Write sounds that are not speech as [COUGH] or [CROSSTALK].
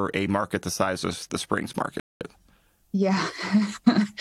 a market the size of the Springs market. Yeah, [LAUGHS] it